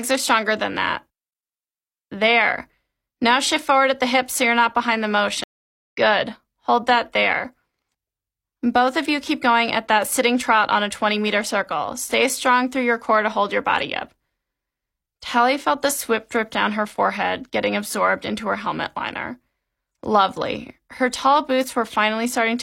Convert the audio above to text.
are stronger than that. There, now shift forward at the hips so you're not behind the motion. Good. Hold that there. Both of you keep going at that sitting trot on a 20 meter circle. Stay strong through your core to hold your body up. Tally felt the sweat drip down her forehead, getting absorbed into her helmet liner. Lovely. Her tall boots were finally starting